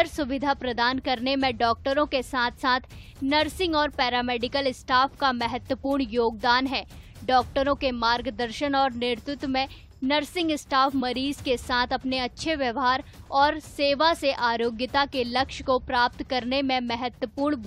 सुविधा प्रदान करने में डॉक्टरों के साथ साथ नर्सिंग और पैरामेडिकल स्टाफ का महत्वपूर्ण योगदान है डॉक्टरों के मार्गदर्शन और नेतृत्व में नर्सिंग स्टाफ मरीज के साथ अपने अच्छे व्यवहार और सेवा से आरोग्यता के लक्ष्य को प्राप्त करने में महत्वपूर्ण